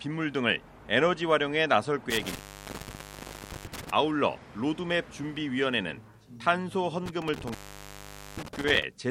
빗물 등을 에너지 활용에 나설 아울러 로드맵 준비위원회는 탄소 헌금을